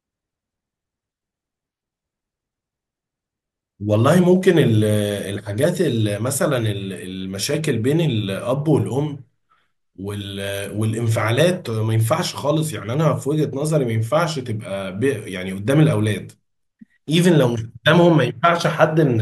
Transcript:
والله ممكن ال- آه، الحاجات ال- مثلا ال- المشاكل بين الاب والام وال- آه، والانفعالات ما ينفعش خالص يعني انا في وجهة نظري ما ينفعش تبقى ب- يعني قدام الاولاد ايفن لو مش قدامهم ما ينفعش حد من